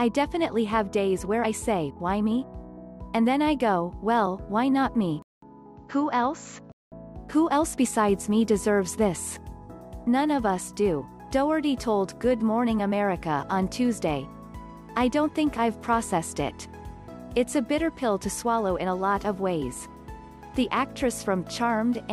I definitely have days where I say, why me? And then I go, well, why not me? Who else? Who else besides me deserves this? None of us do. Doherty told Good Morning America on Tuesday. I don't think I've processed it. It's a bitter pill to swallow in a lot of ways. The actress from Charmed